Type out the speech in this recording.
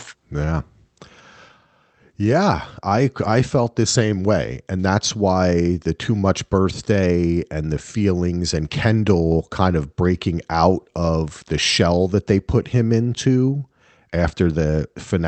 Yeah. Yeah, I, I felt the same way. And that's why the too much birthday and the feelings and Kendall kind of breaking out of the shell that they put him into after the